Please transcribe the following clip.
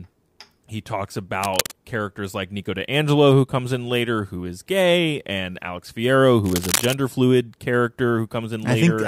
he talks about characters like Nico di Angelo, who comes in later, who is gay, and Alex Fierro, who is a gender fluid character, who comes in later think, in